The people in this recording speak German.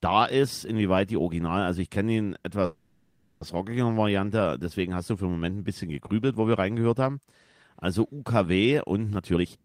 da ist, inwieweit die Original, also ich kenne den etwas rockigeren Variante, deswegen hast du für den Moment ein bisschen gegrübelt, wo wir reingehört haben. Also UKW und natürlich